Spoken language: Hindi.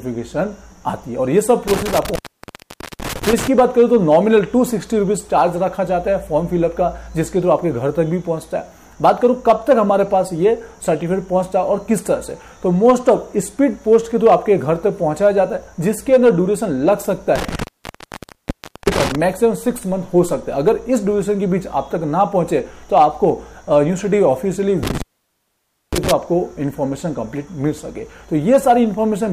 नोटिफिकेशन आती है और ये सब की बात करें तो nominal two sixty rupees charge रखा जाता है फॉर्म फिलअप का जिसके थ्रू तो आपके घर तक भी पहुँचता है बात करूँ कब तक हमारे पास ये सर्टिफिकेट पहुँचता है और किस तरह से तो मोस्ट ऑफ स्पीड पोस्ट के थ्रू आपके घर तक पहुँचाया जाता है जिसके अंदर ड्यूरेशन लग सकता है मैक्सिमम सिक्स मंथ हो सकता है अगर इस ड्यूरेशन के बीच आप तक ना पहुँचे तो आपको यूनिवर्सिटी ऑफिशियली आपको इन्फॉर्मेशन कंप्लीट मिल सके तो ये सारी इन्फॉर्मेशन